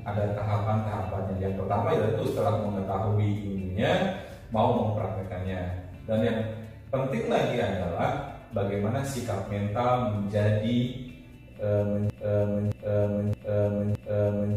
ada tahapan-tahapannya yang pertama yaitu setelah mengetahui ilmunya mau mempraktekannya dan yang penting lagi adalah bagaimana sikap mental menjadi eh,